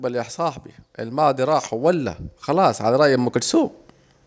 شوف يا صاحبي الماضي خلاص راح وولى، على رأي ام كلسوم